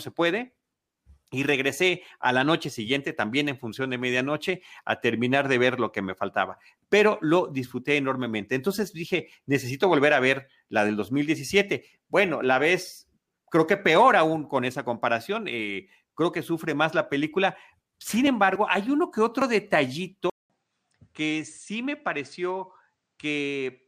se puede. Y regresé a la noche siguiente, también en función de medianoche, a terminar de ver lo que me faltaba. Pero lo disfruté enormemente. Entonces dije, necesito volver a ver la del 2017. Bueno, la vez creo que peor aún con esa comparación. Eh, creo que sufre más la película. Sin embargo, hay uno que otro detallito que sí me pareció que,